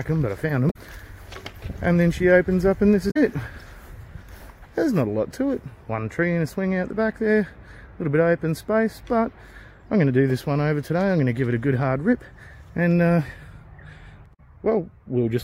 them, but I found them. And then she opens up and this it. There's not a lot to it. One tree and a swing out the back there little bit open space, but I'm going to do this one over today. I'm going to give it a good hard rip and, uh, well, we'll just,